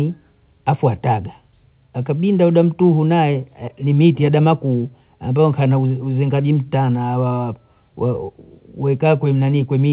afu ataga akabinda ada mtuhu naye ni miti adama kuu ambayo nkana uzengaji mtana hawa wa weka kwe mnanii kwe